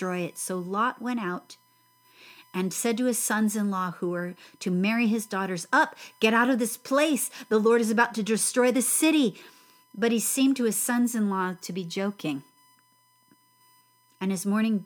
it. So Lot went out and said to his sons in law who were to marry his daughters, Up, get out of this place. The Lord is about to destroy the city. But he seemed to his sons in law to be joking. And as morning